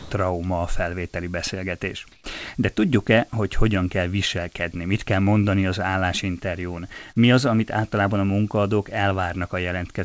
trauma a felvételi beszélgetés. De tudjuk-e, hogy hogyan kell viselkedni, mit kell mondani az állásinterjún? Mi az, amit általában a munkaadók elvárnak a